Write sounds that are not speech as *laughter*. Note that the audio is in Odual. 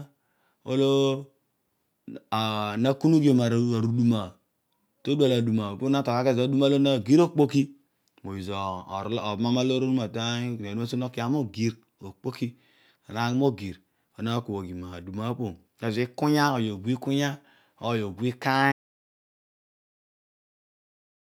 amem *unintelligible* ta odual aduma bho, ana na aghi mogir mogbe bhiom oogh aduma pana oghi ogu ikunya, nikaany